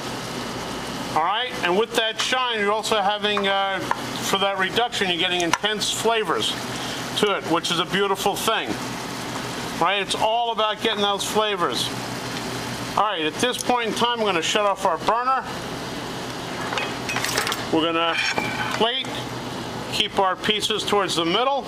All right, and with that shine, you're also having uh, for that reduction, you're getting intense flavors to it, which is a beautiful thing. Right? It's all about getting those flavors. All right, at this point in time, we're gonna shut off our burner. We're gonna plate, keep our pieces towards the middle.